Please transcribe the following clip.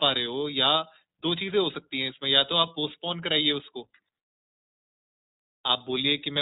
पा रहे हो या दो चीजें हो सकती हैं इसमें या तो आप पोस्टपोन कराइए उसको आप बोलिए कि मैं